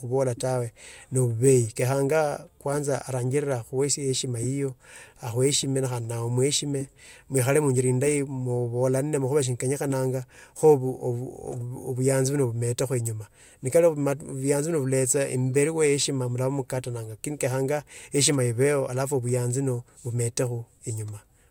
mukhubola tawe nabubehanga kenyakhanya khuanza orangile okhusie eheshima hiyo okhuheshime nekhadi omuheshime. Muikhara munjira endahi mubalane amakhuba singana kenya khananga kho obu obu obu obuyanzi bumetekho inyuma. Nikali bumatu buyanzi buno bulaechanga kho obuyanzi bumetekho inyuma. Nikali buyanzi buno bulaechanga ombali wa heshima mulaba mukatananga lakini kenyakhanga heshima ebeho halafu bayansi buno bumetikho inyuma.